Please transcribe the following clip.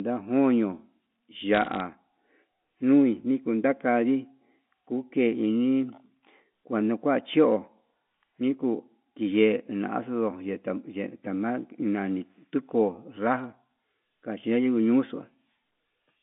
juño, ya'á nui nikunda kandi kuu ke ini kuando ka'a chi'ó nikuu tiye naxuu ta yee tamal nani tuu konroa kañeño yuxua.